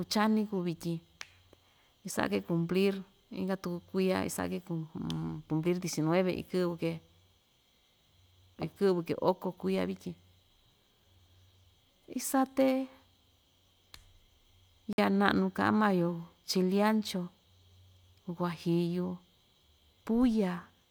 chaní kuu vityin isa'a‑ke cumplir inka tuku kuiya isa'a‑ke kumplir diecinueve in kɨvɨ‑ke ikɨ'vɨ‑ke oko kuiya vityin isaté ya'a na'nu ka'an maa‑yo chili ancho, guajiyu, pulla,